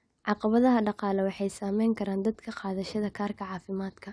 Caqabadaha dhaqaale waxay saameyn karaan dadka qaadashada kaararka caafimaadka.